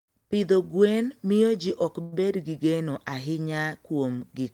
Pidho gwen miyo ji ok bed gi geno ahinya kuom gik